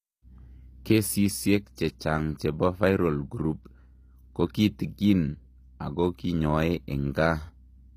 Kesisiek chechang' chebo viral croup kokitikin ako kinyoee eng' kaa